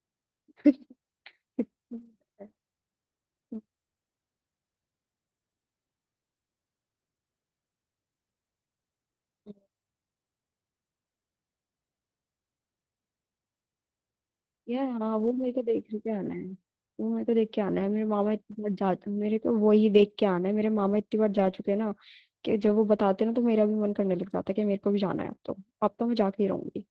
या हाँ वो मेरे को देख के आना है वो मेरे को देख के आना है मेरे मामा इतनी बार जा मेरे को वही देख के आना है मेरे मामा इतनी बार जा चुके हैं ना कि जब वो बताते हैं ना तो मेरा भी मन करने लग जाता है कि मेरे को भी जाना है अब तो अब तो मैं जाके ही रहूंगी